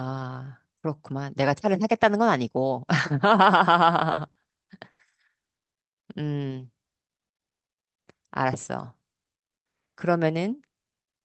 아, 그렇구만. 내가 차를 사겠다는 건 아니고. 음, 알았어. 그러면은,